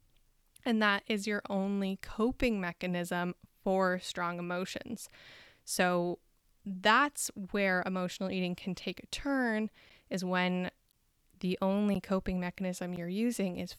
and that is your only coping mechanism for strong emotions. So that's where emotional eating can take a turn, is when the only coping mechanism you're using is